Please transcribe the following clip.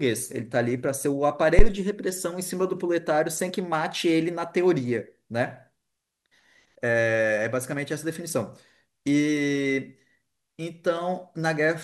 burguês. Ele está ali para ser o aparelho de repressão em cima do proletário sem que mate ele na teoria, né? É, é basicamente essa definição. E então, na Guerra